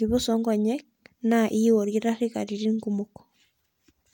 enkipusta oonkonyek naa iyieu olkitarri nkatitin kumok.